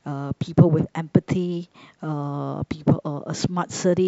uh people with empathy uh people uh a smart city